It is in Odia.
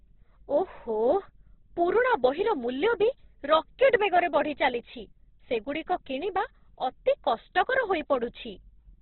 ଓଃ! ପୁରୁଣା ବହିର ମୂଲ୍ୟ ବି ରକେଟ୍ ବେଗରେ ବଢ଼ିଚାଲିଛି। ସେଗୁଡ଼ିକ କିଣିବା ଅତି କଷ୍ଟକର ହୋଇପଡ଼ୁଛି।